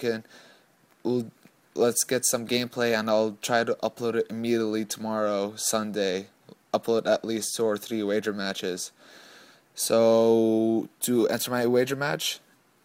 We'll let's get some gameplay and I'll try to upload it immediately tomorrow, Sunday. Upload at least two or three wager matches. So, to enter my wager match,